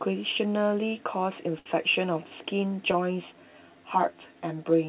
occasionally cause infections of the skin joints heart and brain